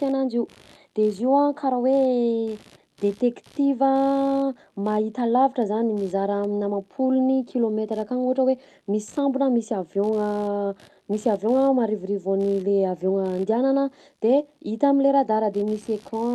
ananjy io, de izy io a karaha hoe détectiva mahita lavitra zany, mizaha raha amin'amam-polon'ny kilometra akagny ohatra hoe misy sambo na misy avion-gna misy avion-gna marivorivo an'ny le avion-gna andehanana de hita am'le radara, de misy écran